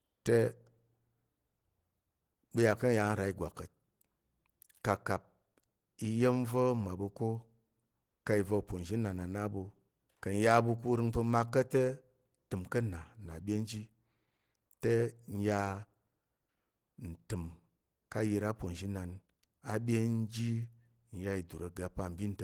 Te ɓu ya ka̱ nya nra ìgwak ka̱t. Kapkap iya̱m va̱ mmaɓu ko ka̱ iva̱ uponzhinan a na ɓu ka̱ nya ɓu ku rəng pa̱ mak ka̱t te, təm ka̱ nna, nna ɓyen ji. Te n ya ntəm ka ayər aponzhi nan a ɓyen ji nya idur ga apambin ta̱